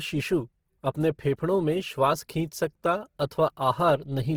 शिशु अपने फेफड़ों में श्वास खींच सकता अथवा आहार नहीं